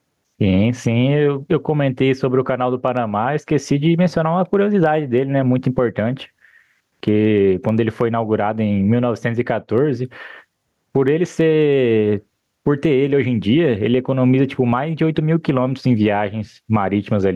Sim, sim, eu, eu comentei sobre o canal do Panamá, esqueci de mencionar uma curiosidade dele, né, muito importante, que quando ele foi inaugurado em 1914, por ele ser, por ter ele hoje em dia, ele economiza, tipo, mais de 8 mil quilômetros em viagens marítimas